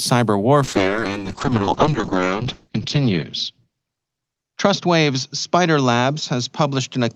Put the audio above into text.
cyber warfare and the criminal underground continues. TrustWave's Spider Labs has published an